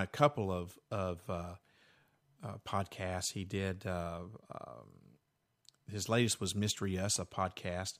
a couple of, of uh, uh, podcast. podcasts. He did uh, um, his latest was Mystery Us, a podcast.